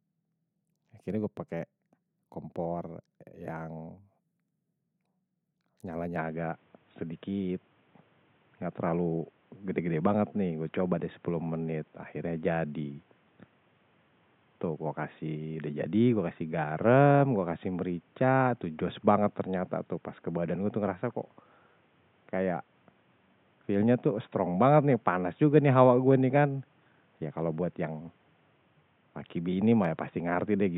Akhirnya gue pakai kompor yang nyalanya agak sedikit, enggak terlalu gede-gede banget nih, gue coba deh sepuluh menit, akhirnya jadi. Tuh, gue kasih udah jadi, gue kasih garam, gue kasih merica, tuh jos banget ternyata, tuh pas kebadan gue tuh ngerasa kok kayak feel nya tuh strong banget nih, panas juga nih hawa gue nih kan. Ya kalau buat yang laki-laki ini mah ya pasti ngerti deh